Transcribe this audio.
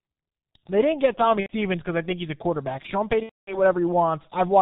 they didn't get Tommy Stevens because I think he's a quarterback. Sean Payton whatever he wants. I've